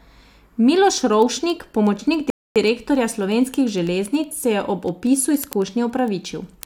Miloš Rovšnik, pomočnik direktorja Slovenskih železnic, se je ob opisu izkušnje opravičil.